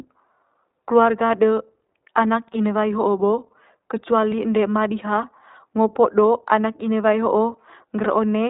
keluarga de anak ine wai ho'o bo kecuali ende ema diha ngo podo anak ine wai ho'o ngger one